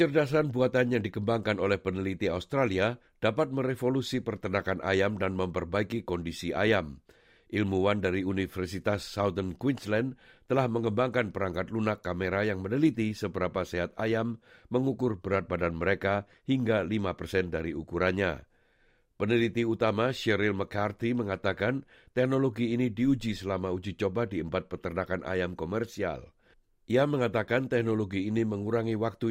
Kecerdasan buatan yang dikembangkan oleh peneliti Australia dapat merevolusi pertenakan ayam dan memperbaiki kondisi ayam. ilmuwan dari Universitas Southern Queensland telah mengembangkan perangkat lunak kamera yang meneliti seberapa sehat ayam mengukur berat badan mereka hingga 5% dari ukurannya. Peneliti utama Cheryl McCarthy mengatakan teknologi ini diuji selama uji coba di empat peternakan ayam komersial. Ia mengatakan teknologi ini mengurangi waktu